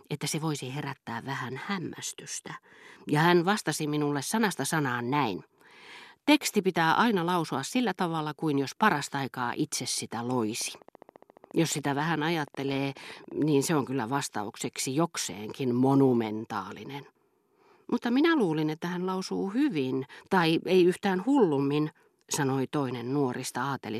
että se voisi herättää vähän hämmästystä. Ja hän vastasi minulle sanasta sanaan näin. Teksti pitää aina lausua sillä tavalla kuin jos parasta aikaa itse sitä loisi. Jos sitä vähän ajattelee, niin se on kyllä vastaukseksi jokseenkin monumentaalinen. Mutta minä luulin, että hän lausuu hyvin, tai ei yhtään hullummin – sanoi toinen nuorista